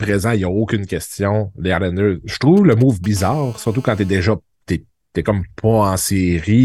présent, il n'y a aucune question. Les je trouve le move bizarre, surtout quand tu es déjà, t'es es comme pas en série.